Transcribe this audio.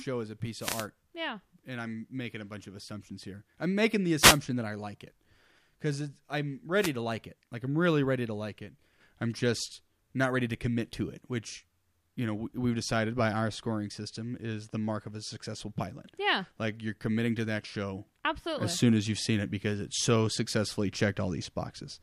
show as a piece of art, yeah, and I'm making a bunch of assumptions here. I'm making the assumption that I like it because I'm ready to like it. Like I'm really ready to like it. I'm just not ready to commit to it, which you know we've decided by our scoring system is the mark of a successful pilot. Yeah. Like you're committing to that show absolutely as soon as you've seen it because it so successfully checked all these boxes.